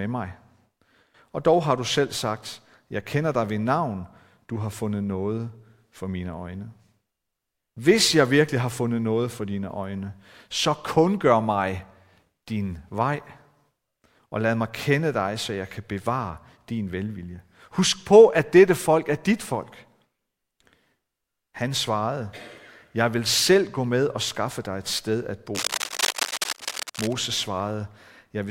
mig. Og dog har du selv sagt, jeg kender dig ved navn, du har fundet noget for mine øjne. Hvis jeg virkelig har fundet noget for dine øjne, så kundgør mig din vej, og lad mig kende dig, så jeg kan bevare din velvilje. Husk på, at dette folk er dit folk. Han svarede, jeg vil selv gå med og skaffe dig et sted at bo. Moses svarede, ja,